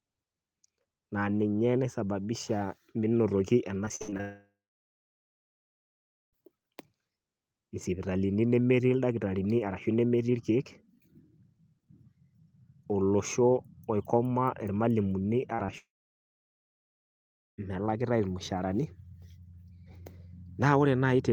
Naa ninye nai sasababisha menotoki ena siai isipitalini nemetii ildakitarini arashu nemetii ilkiek, olosho oikoma ilmalimunii arashu melakitae ilmushaharani. Naa ore naaji te